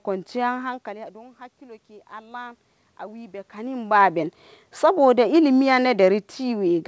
kon ciyan hankali don haki lo ke alane awebe kanninnaben saboda iliminyan natega